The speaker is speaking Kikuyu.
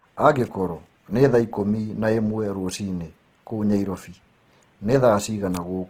angĩkorwo ni thaa ĩkũmĩ naĩmwe rũciini kuũ nyairobi ni thaa cĩĩgana gukũ